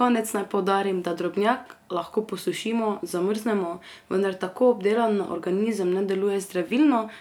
konec naj poudarim, da drobnjak lahko posušimo, zamrznemo, vendar tako obdelan na organizem ne deluje zdravilno,